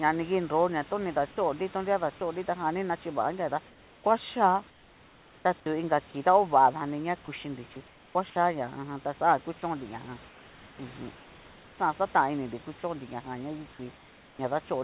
ñanikinro to ni dachonri tu nunguan ni dachonri tajan ni na xhivanria, ta ngua xhia, ta tu'u inga kii ta ovadani na kuxhinri chí ngua xhía ña a ja taxajan kuchonri ñajan u jum, xajan xatanininri kuchónria kuchónnri ñajan ña ikui ña dachunrijan